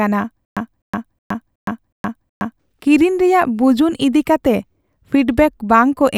ᱠᱟᱱᱟ ᱠᱤᱨᱤᱧ ᱨᱮᱭᱟᱜ ᱵᱩᱡᱩᱱ ᱤᱫᱤ ᱠᱟᱛᱮ ᱯᱷᱤᱰᱵᱮᱠ ᱵᱟᱝ ᱠᱚ